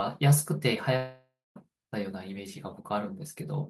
か安くて早ったようなイメージが僕あるんですけど、